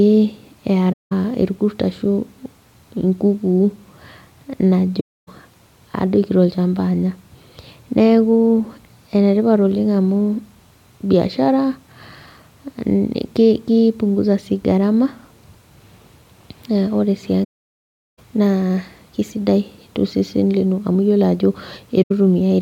pee eraa irkurt ashu, enkukuu najo adoiki tolcamapa anya. neeku enetipat oleng amu biashara, kipunguza sii gharama, ore sii naa kisidai tosesen lino amu iyiolo ajo kisidai eitu itumiae